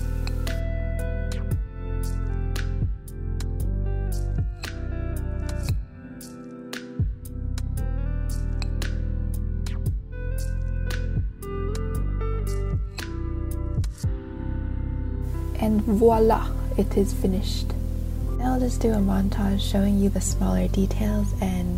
And voila, it is finished. Now I'll just do a montage showing you the smaller details and